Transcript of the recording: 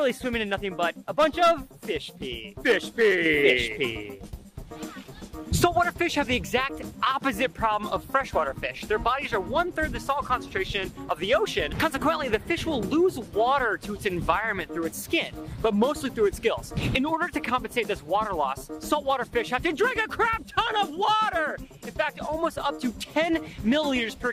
really swimming in nothing but a bunch of fish pee. Fish pee. Fish pee. Saltwater fish have the exact opposite problem of freshwater fish. Their bodies are one-third the salt concentration of the ocean. Consequently, the fish will lose water to its environment through its skin, but mostly through its gills. In order to compensate this water loss, saltwater fish have to drink a crap ton of water! back almost up to 10 milliliters per